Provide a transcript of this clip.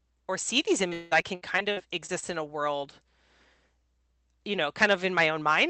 or see these images. I can kind of exist in a world you know kind of in my own mind